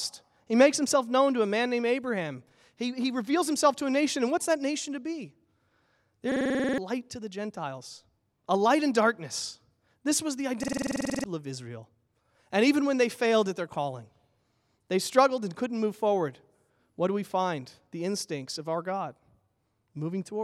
He makes himself known to a man named Abraham. He, he reveals himself to a nation. And what's that nation to be? There'd light to the Gentiles, a light in darkness. This was the identity people of Israel. And even when they failed at their calling, they struggled and couldn't move forward. What do we find? The instincts of our God moving